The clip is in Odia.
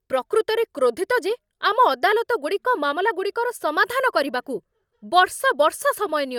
ପ୍ରକୃତରେ କ୍ରୋଧିତ ଯେ ଆମ ଅଦାଲତଗୁଡ଼ିକ ମାମଲାଗୁଡ଼ିକର ସମାଧାନ କରିବାକୁ ବର୍ଷ ବର୍ଷ ସମୟ